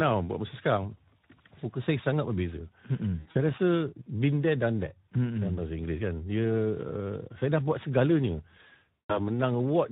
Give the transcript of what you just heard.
now buat masa sekarang fokus saya sangat berbeza. Mm-hmm. Saya rasa been there done that. Mm-hmm. Dalam bahasa Inggeris kan. Dia uh, saya dah buat segalanya menang award